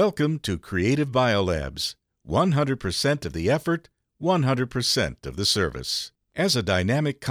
Welcome to Creative Biolabs 100% of the effort, 100% of the service. As a dynamic